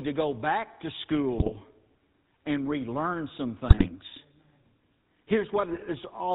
to go back to school and relearn some things. Here's what it's all